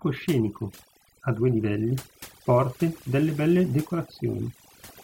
palcoscenico, a due livelli, porte delle belle decorazioni.